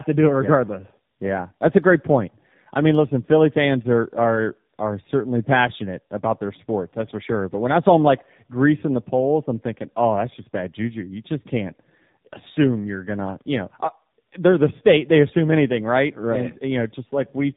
to do it regardless. Yeah, yeah. that's a great point. I mean, listen, Philly fans are are are certainly passionate about their sports. That's for sure. But when I saw them like greasing the poles, I'm thinking, oh, that's just bad juju. You just can't assume you're gonna, you know. I, uh, they're the state; they assume anything, right? Right. And you know, just like we